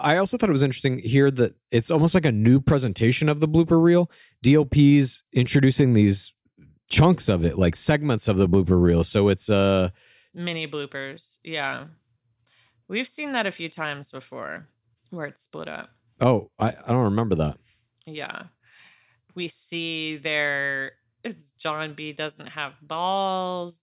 I also thought it was interesting here that it's almost like a new presentation of the blooper reel. DLP's introducing these chunks of it, like segments of the blooper reel. So it's uh mini bloopers. Yeah. We've seen that a few times before where it's split up. Oh, I, I don't remember that. Yeah. We see their it's John B doesn't have balls,